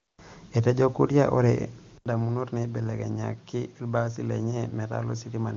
Etejo Kuria ore indamunot naibelekenyiaki ilbaasi lenye metaa lositima